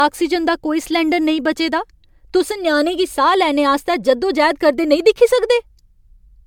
Oxygen दा कोई cylinder नेईं बचे दा ? तुस ञ्याणे गी साह् लैने आस्तै जद्दोजहद करदे नेईं दिक्खी सकदे ?